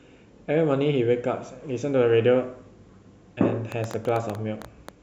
every morning he wake ups listen to the radio and has a glass of milk